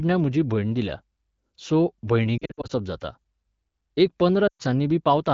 पेडण्या म्हजी भयण दिल्या. सो, भयणीगेर वचप जाता. एक पंदरा दिसांनीबी पावतां